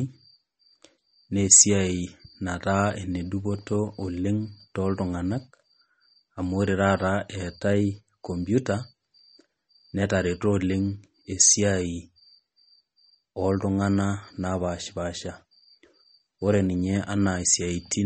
nesiai nataa ene dupoto oleng toltung'anak, amu ore taata eetae computer, netareto oleng esiai oltung'anak napashipasha. Ore ninye anaa isiaitin